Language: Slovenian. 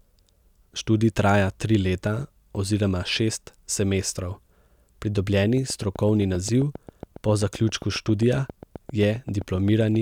Študij traja tri leta oziroma šest semestrov, pridobljeni strokovni naziv po zaključku študija je diplomirani